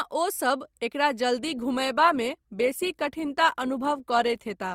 ओ सभ एकरा जल्दी घुमयबामे बेसी कठिनता अनुभव करैत हेताह।